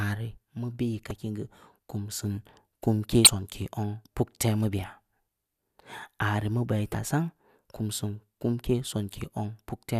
aah rii mu bei keu aah kin geu, kum siin kumsel sonke zong puktemu beya, aah rii mu bai sang,, kum siin kumsel sonke zong puktemu